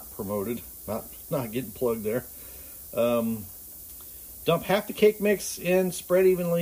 promoted, not, not getting plugged there. Um, Dump half the cake mix in, spread evenly.